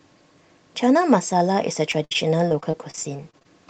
Chana Masala is a Traditional Local Cuisine